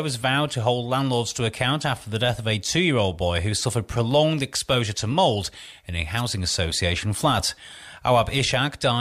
has vowed to hold landlords to account after the death of a two year old boy who suffered prolonged exposure to mould in a housing association flat. Awab Ishak died